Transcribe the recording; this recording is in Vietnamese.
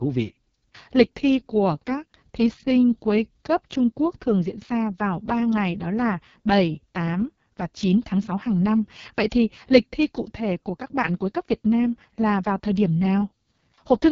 thú vị. Lịch thi của các thí sinh cuối cấp Trung Quốc thường diễn ra vào 3 ngày đó là 7, 8 và 9 tháng 6 hàng năm. Vậy thì lịch thi cụ thể của các bạn cuối cấp Việt Nam là vào thời điểm nào? Hộp thư